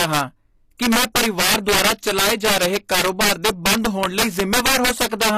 ਹਾਂ ਕਿ ਮੈਂ ਪਰਿਵਾਰ ਦੁਆਰਾ ਚਲਾਏ ਜਾ ਰਹੇ ਕਾਰੋਬਾਰ ਦੇ ਬੰਦ ਹੋਣ ਲਈ ਜ਼ਿੰਮੇਵਾਰ ਹੋ ਸਕਦਾ